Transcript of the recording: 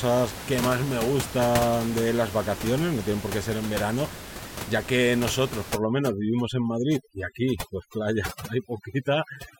cosas que más me gustan de las vacaciones, no tienen por qué ser en verano, ya que nosotros por lo menos vivimos en Madrid y aquí pues playa hay poquita,